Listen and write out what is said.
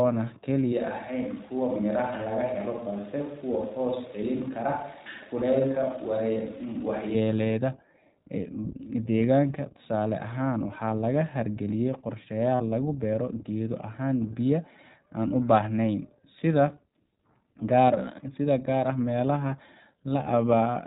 aan kaliya ahayn kuwo miraha laga helo, balse kuwa hoos celin kara kuleylka iyo waxyeellada deegaanka. Tusaale ahaan, waxaa laga hirgaliyay qorshayaal lagu beero geedo aan biyaha badan u baahnayn, si gaar ah meelaha ay